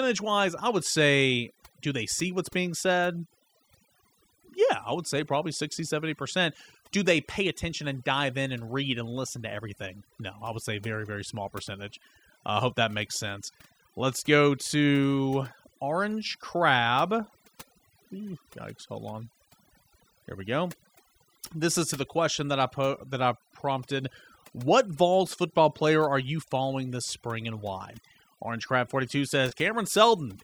wise, I would say, do they see what's being said? yeah, I would say probably 60, 70%. Do they pay attention and dive in and read and listen to everything? No, I would say very, very small percentage. I uh, hope that makes sense. Let's go to Orange Crab. Hmm, yikes, hold on. Here we go. This is to the question that I po- that I prompted. What Vols football player are you following this spring and why? Orange Crab 42 says Cameron Seldon,